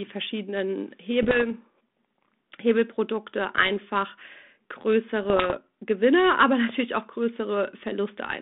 verschiedenen Hebel, Hebelprodukte einfach größere Gewinne, aber natürlich auch größere Verluste